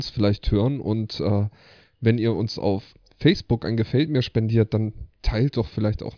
vielleicht hören und äh, wenn ihr uns auf Facebook ein Gefällt mir spendiert, dann teilt doch vielleicht auch